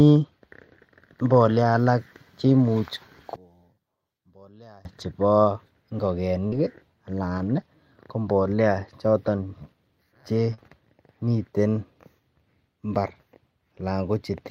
mbolea alak chemuch ko mbolea chebo ingogenik anan ii ko mbolea choto miten mbar anan ko